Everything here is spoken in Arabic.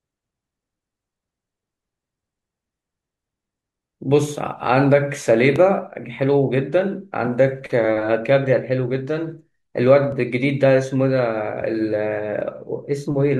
بص ع- عندك سليبة حلو جدا عندك آه، كابريا حلو جدا الواد الجديد ده اسمه ده ال- آه، اسمه ايه اللي